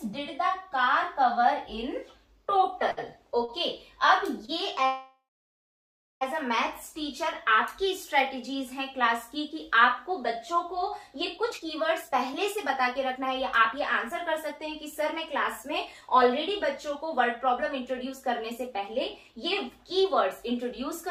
did the car cover in total okay okay, अब ये as a maths teacher आपकी strategies हैं class की कि आपको बच्चों को ये कुछ कीवर्ड्स पहले से बता के रखना है या आप ये आंसर कर सकते हैं कि सर मैं क्लास में ऑलरेडी बच्चों को वर्ड प्रॉब्लम इंट्रोड्यूस करने से पहले ये कीवर्ड्स इंट्रोड्यूस